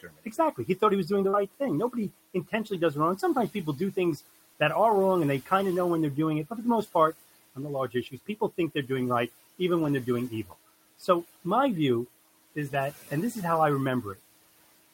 exterminated. Exactly. He thought he was doing the right thing. Nobody intentionally does wrong. Sometimes people do things that are wrong and they kind of know when they're doing it. But for the most part, on the large issues, people think they're doing right even when they're doing evil. So my view is that, and this is how I remember it.